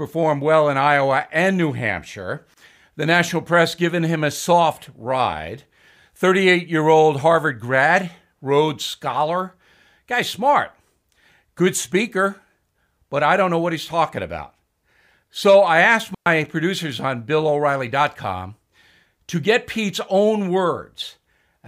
performed well in Iowa and New Hampshire. The national press given him a soft ride. 38-year-old Harvard grad, Rhodes scholar. Guy's smart, good speaker, but I don't know what he's talking about. So I asked my producers on BillO'Reilly.com to get Pete's own words,